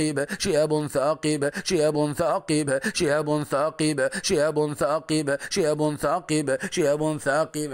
شهاب ثاقب شهاب ثاقب شهاب ثاقب شهاب ثاقب شهاب ثاقب شهاب ثاقب